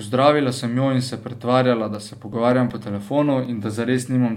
Pozdravila sem jo in se pretvarjala, da se pogovarjam po telefonu in da zares nimam